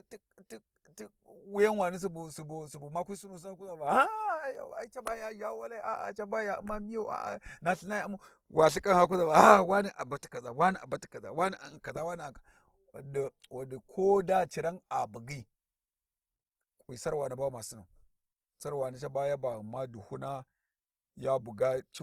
subu ma kwai sinusi sai wakuza va ah-caba ya zha wali a'a caba ya u'ma miyo a'a na lthinana u'ma wa lthikan sai wa kuza ah-wane a bati kaza wane a bati kaza wane a u'm kaza wane a u'n wadi ko da ciran a buggi kwai sarwani ba ma sinau sarwani caba yaba ghuma duhuna ya bugga